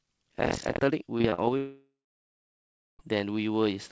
as athlete we are always than we were yesterday